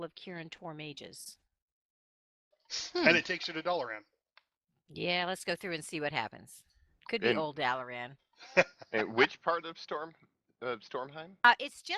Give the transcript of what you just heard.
of Kirin Tor mages. Hmm. And it takes you to Dalaran. Yeah, let's go through and see what happens. Could be old Dalaran. which part of Storm uh, Stormheim? Uh, it's